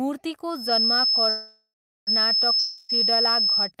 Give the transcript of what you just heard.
मूर्तिको जन्म कर्नाटकको सिडलाघट्टामा